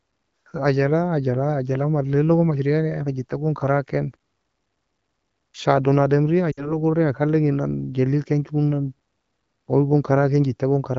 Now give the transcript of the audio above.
عجلة عجلة عجلة malay log ashria eni jitta gon karaken, shadon ademri ajelalog orenga kalenginan, jellil ken jonan, oye gon kraken jitta gon